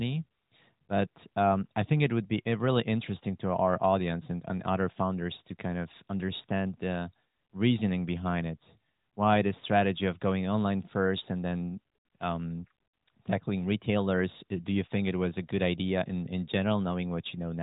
But um, I think it would be eh, really interesting to our audience and, and other founders to kind of understand the reasoning behind it. Why the strategy of going online first and then um, tackling retailers? Uh, do you think it was a good idea in, in general, knowing what you know